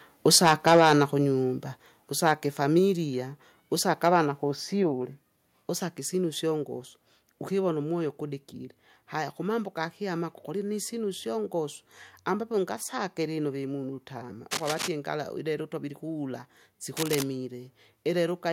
usaka avana kunyumba, usake ifamilia, usake avana kusyule, usake isyinu syongosu, ukivona umoyo kudikire, haya kumambo gakyama ako kulinisinu syongosu, ambapo ingasake lino lino vimunu utama, ukwavatie ngala uilelo utovile ikura, sikilemile, ilelelo